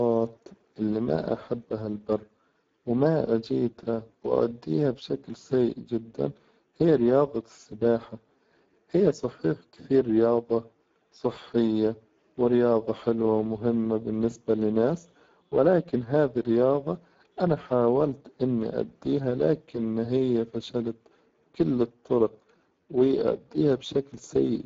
إللي ما أحبها البر وما أجيدها وأديها بشكل سيئ جدا هي رياضة السباحة، هي صحيح كثير رياظة صحية، ورياظة حلوة، ومهمة بالنسبة لناس ولكن هذي الرياظة أنا حاولت إن أديها لكن هي فشلت كل الطرق، وبأديها بشكل سيئ